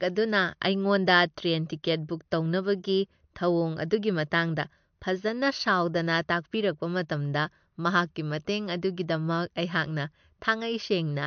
ꯑꯗꯨꯅ ꯑꯩꯉꯣꯟꯗ train ticket book ꯇꯧꯅꯕꯒꯤ ꯊꯧꯋꯣꯡ ꯑꯗꯨꯒꯤ ꯃꯇꯥꯡꯗ ꯐꯖꯟꯅ ꯁꯥꯎꯗꯅ ꯇꯥꯛꯄꯤꯔꯛꯄ ꯃꯇꯝꯗ ꯃꯍꯥꯛꯀꯤ ꯃꯇꯦꯡ ꯑꯗꯨꯒꯤꯗꯃꯛ ꯑꯩꯍꯥꯛꯅ ꯊꯥꯉꯩꯁꯦꯡꯅ